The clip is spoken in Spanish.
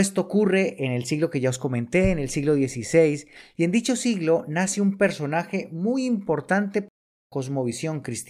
esto ocurre en el siglo que ya os comenté, en el siglo XVI, y en dicho siglo nace un personaje muy importante para cosmovisión